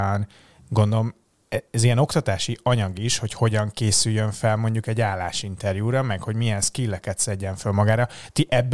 olyan, gondolom ez ilyen oktatási anyag is, hogy hogyan készüljön fel mondjuk egy állásinterjúra, meg hogy milyen skilleket szedjen föl magára. Ti ebben